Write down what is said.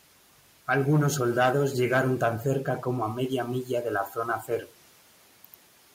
Algunos soldados llegaron tan cerca como a media milla de la zona cero.